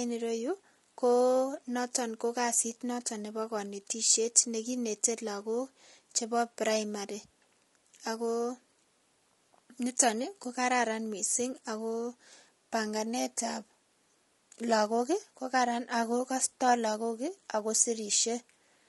en ireyu koo notok kasit notok nepo konetisiet nekinete lakok chepo primary, akoo nito ni kokararan mising ako panganetab lakok kokaran ako kostoo lakok ii akosirisie.